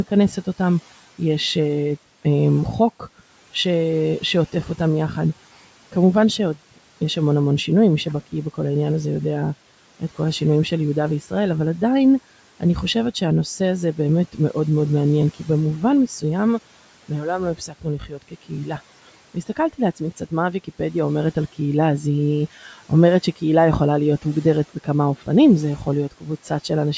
שמכנסת אותם, יש אה, אה, חוק ש, שעוטף אותם יחד. כמובן שעוד יש המון המון שינויים, מי שבקיא בכל העניין הזה יודע את כל השינויים של יהודה וישראל, אבל עדיין אני חושבת שהנושא הזה באמת מאוד מאוד מעניין, כי במובן מסוים מעולם לא הפסקנו לחיות כקהילה. הסתכלתי לעצמי קצת מה הוויקיפדיה אומרת על קהילה, אז היא אומרת שקהילה יכולה להיות מוגדרת בכמה אופנים, זה יכול להיות קבוצה של אנשים